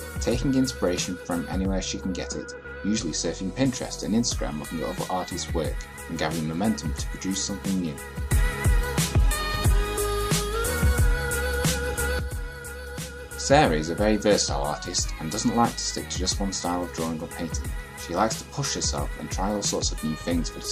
Taking inspiration from anywhere she can get it, usually surfing Pinterest and Instagram looking at other artists' work and gathering momentum to produce something new. Sarah is a very versatile artist and doesn't like to stick to just one style of drawing or painting. She likes to push herself and try all sorts of new things for the